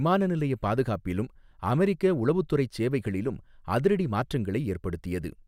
விமான நிலையப் பாதுகாப்பிலும் அமெரிக்க உளவுத்துறைச் சேவைகளிலும் அதிரடி மாற்றங்களை ஏற்படுத்தியது.